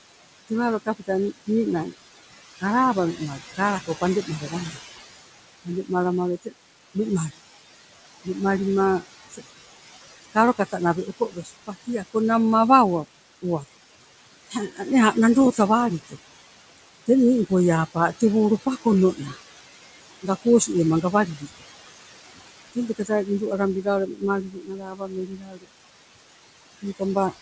Tewalo kapta ninang arawa wemalu karako pande malala anga, pande malama ule tee wemalu, wemalima te kalokata nawe okowes pakia konamma awa owatu nee ana nee a' nando tawalito, teng nimpoi apa tewo lopakono naa nga kos ema gawalilito. Teng teketai lindu alabila ule memalilung arawa melila ule peekaba